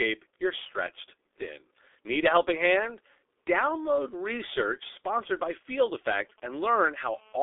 you're stretched thin. Need a helping hand? Download research sponsored by Field Effect and learn how